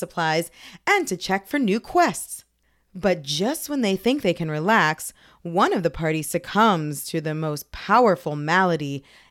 supplies and to check for new quests. But just when they think they can relax, one of the party succumbs to the most powerful malady